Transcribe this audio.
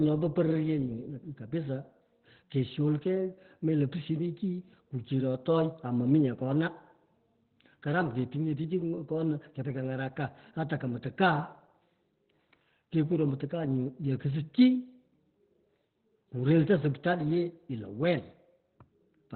nyopo pororyenyu kapisa, kesholkei, melo pishinichi kuchirotoi aa mominye kona. Kram keting’eti chi kona, kepa kenyaraka, ata ko mtakaa kekoru mtakaa nyo ye kusit chi, kurelto siptali yee lowel